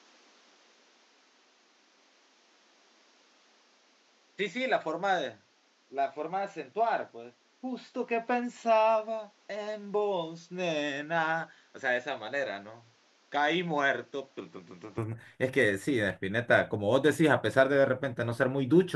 Sí, sí, la forma de, la forma de acentuar, pues. Justo que pensaba en vos, nena. O sea, de esa manera, ¿no? Caí muerto. Tun, tun, tun, tun, tun. Es que sí, Spinetta, como vos decís, a pesar de de repente no ser muy ducho